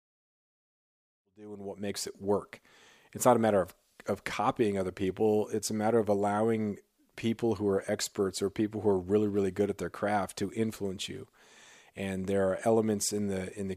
to what other people do and what makes it work. It's not a matter of, of copying other people, it's a matter of allowing people who are experts or people who are really, really good at their craft to influence you. And there are elements in the in the